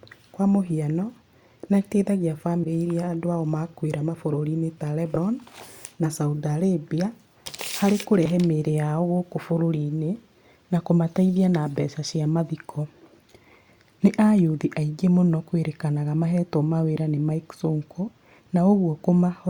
Kwa mũhiano nĩ ateithagia bamĩrĩ irĩa andũ ao makuĩra ta Lebanon na Saudi Arabia na kũrehe mĩĩrĩ yao gũkũ bũrũri-inĩ, na kũmateithia na mbeca cia mathiko. Nĩ a youth aingĩ mũno kwĩrĩkanaga mahetwo mawĩra nĩ Mike Sonko, na ũguo kũmahotithia